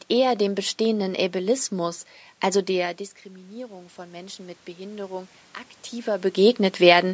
eher dem bestehenden Ableismus, also der Diskriminierung von Menschen mit Behinderung, aktiver begegnet werden,